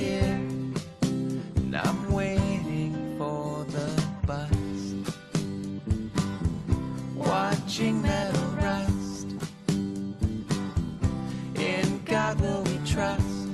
watching metal rust. In God will we trust.